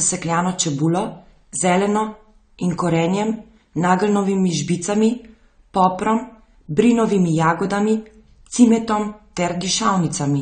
sesekljano čebulo, zeleno in korenjem, nageljnovimi žbicami, poprom, brinovimi jagodami, cimetom ter dišavnicami.